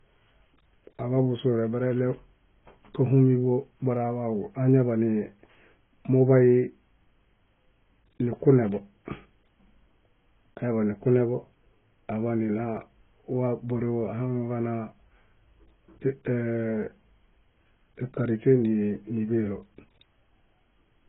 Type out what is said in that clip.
Aḃaḃusure mereɭew káhumimbo buraḃaḃu, añaḃanii muḃay, nikunembo, aeḃanikunebo aḃanilaa wa bórewa aihaŋuġanaa e- ee- ékarite niḃero.